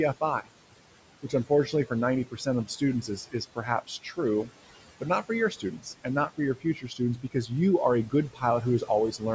CFI? Which unfortunately for 90% of students is is perhaps true, but not for your students and not for your future students because you are a good pilot who is always